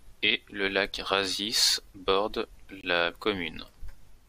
et le lac de Rasisse bordent la commune.